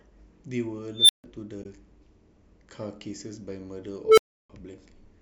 they were alerted to the carcasses by murder public